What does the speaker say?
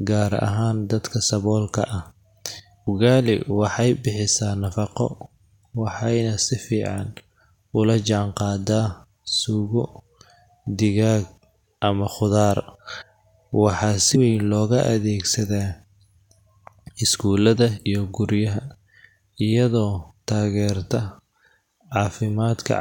gaar ahaan dadka saboolka ah. Ugali waxay bixisaa nafaqo, waxayna si fiican ula jaanqaadaa suugo, digaag, ama khudaar. Waxaa si weyn loogu adeegsadaa iskuulada iyo guryaha, iyadoo taageerta caafimaadka